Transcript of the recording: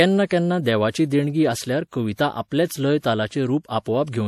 केन्ना केन्ना देवाची देणगी आसल्यार कविता आपलेच लय तालाचें रूप आपोआप घेवन